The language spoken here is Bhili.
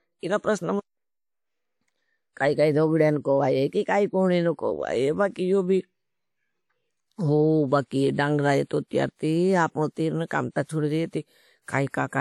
इना प्रस्टनमस्ते काई-काई धोगड़ेन कोवाये, की काई कोणेन कोवाये। बाकि यो भी हो बाकि ये दंग रहे तो त्यार ती, आपनो तीरन काम ता छुर जेती, काई-काई